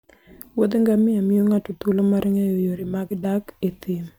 Wuoth ngamia miyo ng'ato thuolo mar ng'eyo yore mag dak e thim.